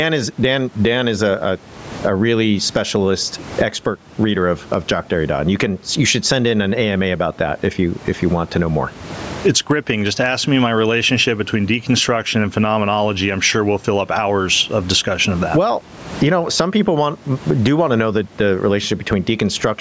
Dan is Dan Dan is a, a, a really specialist expert reader of of Jacques Derrida, and you can you should send in an AMA about that if you if you want to know more it's gripping. Just ask me my relationship between deconstruction and phenomenology. I'm sure we'll fill up hours of discussion of that. Well, you know, some people want do want to know the, the relationship between deconstruction